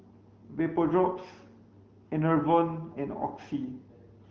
Vapodrops Enervon and Oxy